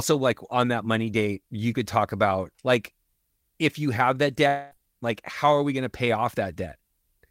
Also, like on that money date, you could talk about like if you have that debt, like how are we going to pay off that debt?